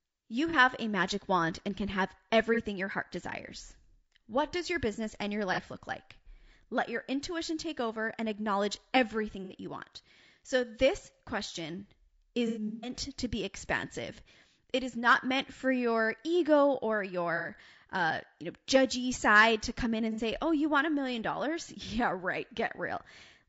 you have a magic wand and can have everything your heart desires. What does your business and your life look like? Let your intuition take over and acknowledge everything that you want. So this question is meant to be expansive. It is not meant for your ego or your uh, you know, judgy side to come in and say, "Oh, you want a million dollars? Yeah, right. Get real."